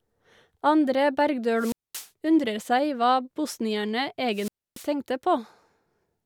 André Bergdølmo undrer seg hva bosnierne tenkte på.